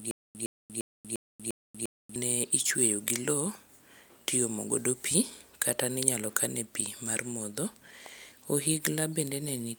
mane ichweyo gi loo tiomo godo pii kata ninyalo kane pii mar modho. Ohigla bende ne